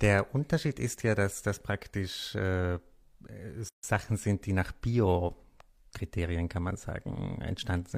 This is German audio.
Der Unterschied ist ja, dass das praktisch äh, Sachen sind, die nach Bio Kriterien, kann man sagen, entstanden